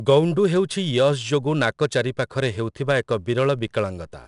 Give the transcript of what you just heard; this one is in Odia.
ଗୌଣ୍ଡୁ ହେଉଛି ୟଅସ୍ ଯୋଗୁଁ ନାକ ଚାରିପାଖରେ ହେଉଥିବା ଏକ ବିରଳ ବିକଳାଙ୍ଗତା ।